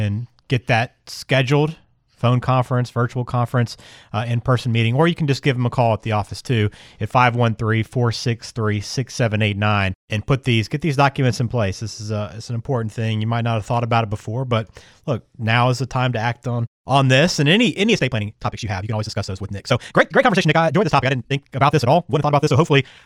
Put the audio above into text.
can get that scheduled phone conference, virtual conference, uh, in person meeting, or you can just give them a call at the office too at 513 463 6789 and put these, get these documents in place. This is a, uh, it's an important thing. You might not have thought about it before, but look, now is the time to act on on this and any any estate planning topics you have you can always discuss those with nick so great great conversation nick i enjoyed this topic i didn't think about this at all wouldn't have thought about this so hopefully